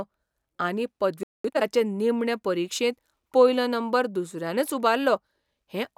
आनी पदव्युत्तराचे निमणे परिक्षेंत पयलो नंबर दुसऱ्यानच उबाल्लो हें